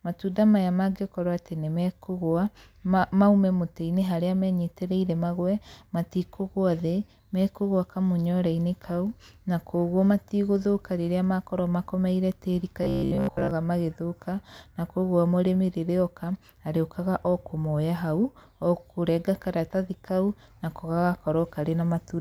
matunda maya mangĩkorwo atĩ nĩ mekũgũa, maume mũtĩ-inĩ harĩa menyitĩrĩire magũe, matikũgũa thĩ, mekũgũa kamũnyore-inĩ kau, na kũguo matigũthũka rĩrĩa makorwo makomeire tĩri kaingĩ nĩ ũkoraga magĩthũka, na kũguo mũrĩmi rĩrĩa oka, arĩũkaga o kũmoya hau o kũrenga karatathi kau, nako gagakorwo karĩ na matunda